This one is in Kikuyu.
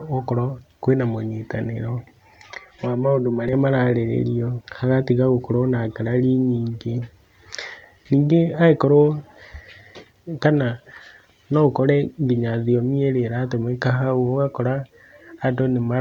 okorwo kwĩ na mũnyitanĩro, wa maundũ marĩa mararĩrĩrio hagatiga korwo na ngarari nyingĩ, ningĩ hangĩkorwo, kana no ũkore nginya thiomi ĩrĩa ĩratũmĩka hau, ũgakũra andũ